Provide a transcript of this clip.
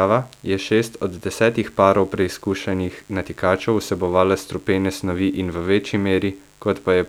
je šest od desetih parov preizkušenih natikačev vsebovalo strupene snovi in v večji meri, kot pa je